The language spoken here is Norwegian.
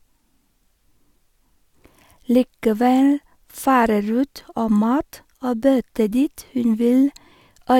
Likevel farer rot og mat og bøtter dit hun vil,